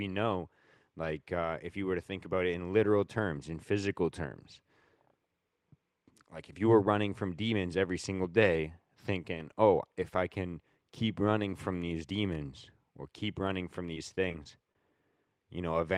we know like, uh, if you were to think about it in literal terms, in physical terms, like if you were running from demons every single day, thinking, oh, if I can keep running from these demons or keep running from these things, you know,